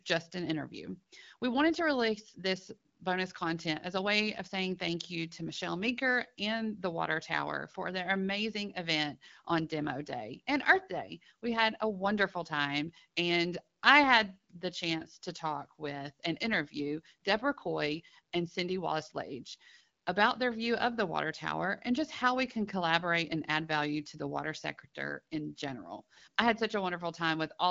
just an interview. We wanted to release this bonus content as a way of saying thank you to Melissa Meeker and the Water Tower for their amazing event on Demo Day and Earth Day. We had a wonderful time, and I had the chance to talk with and interview Debra Coy and Cindy Wallis-Lage about their view of the water tower and just how we can collaborate and add value to the water sector in general. I had such a wonderful time with all